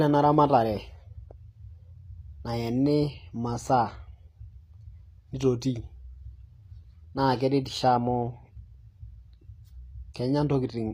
ena ramatare naeni imasaa neitoti naa keretisho amu kenya